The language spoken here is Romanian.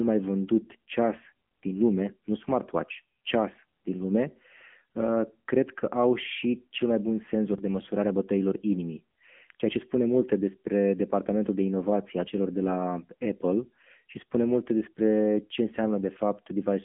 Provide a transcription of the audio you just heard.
mai vândut ceas din lume, nu smartwatch, ceas din lume, uh, cred că au și cel mai bun senzor de măsurare a bătăilor inimii, ceea ce spune multe despre departamentul de inovație a celor de la Apple și spune multe despre ce înseamnă de fapt device-ul